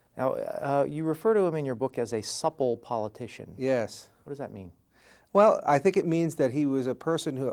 Now, uh, you refer to him in your book as a supple politician. Yes. What does that mean? Well, I think it means that he was a person who,